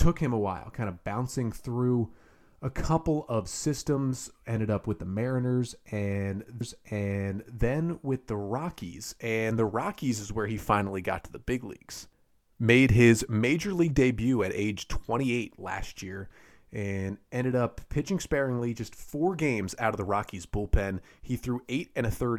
took him a while, kind of bouncing through a couple of systems, ended up with the Mariners and then with the Rockies. And the Rockies is where he finally got to the big leagues. Made his major league debut at age 28 last year and ended up pitching sparingly just four games out of the Rockies bullpen. He threw eight and a third